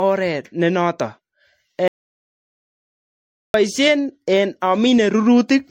oret nenotok aboishen amine rurutik